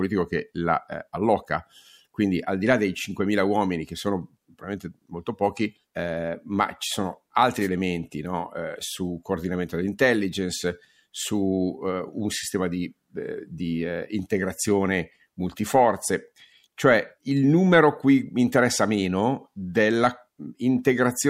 politico che la eh, alloca. Quindi al di là dei 5.000 uomini che sono probabilmente molto pochi, eh, ma ci sono altri elementi no? eh, su coordinamento dell'intelligence, su eh, un sistema di, eh, di eh, integrazione multiforze. Cioè il numero qui mi interessa meno della integrazione